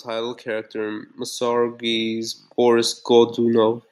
title character in Mussorgsky's "Boris Godunov".